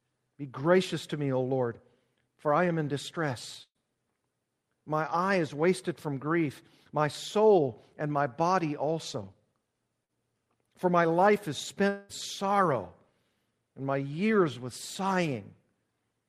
Be gracious to me, O Lord, for I am in distress. My eye is wasted from grief, my soul and my body also. For my life is spent sorrow, and my years with sighing.